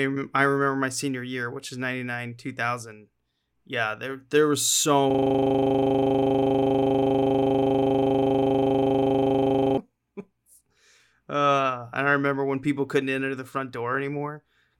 mean, I remember my senior year, which is ninety nine, two thousand yeah, there there were so uh, and I remember when people couldn't enter the front door anymore